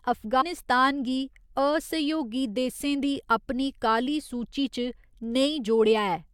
अफगानिस्तान गी असहयोगी देसें दी अपनी काली सूची च नेईं जोड़ेआ ऐ।